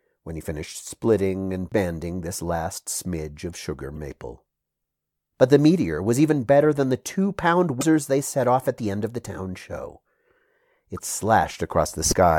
when he finished splitting and banding this last smidge of sugar maple. But the meteor was even better than the two-pound whizzers they set off at the end of the town show. It slashed across the sky